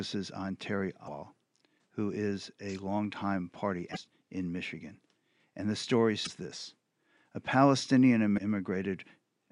on Terry Awal, who is a longtime party in Michigan. And the story says this a Palestinian immigrated,